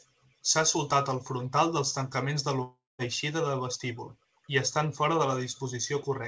S'ha soltat el frontal dels tancaments d'alumini d'eixida de vestíbul, i estan fora de la disposició